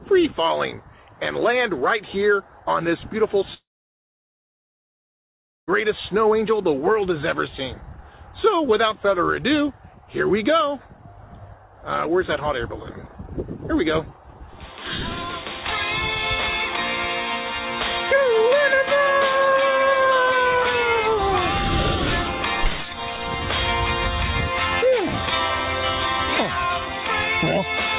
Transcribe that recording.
Free Falling and land right here on this beautiful greatest snow angel the world has ever seen. So without further ado, here we go. Uh, where's that hot air balloon? Here we go. Well,